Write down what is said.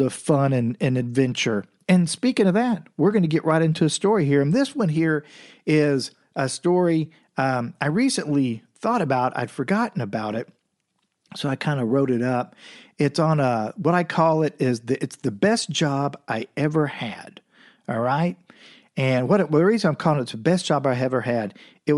of fun and, and adventure. And speaking of that, we're going to get right into a story here. And this one here is a story um, I recently thought about, I'd forgotten about it. So I kind of wrote it up. It's on a what I call it is the, it's the best job I ever had. All right. And what well, the reason I'm calling it the best job I ever had, it